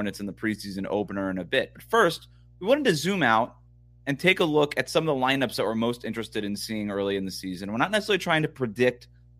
Hornets in the preseason opener in a bit. But first, we wanted to zoom out and take a look at some of the lineups that we're most interested in seeing early in the season. We're not necessarily trying to predict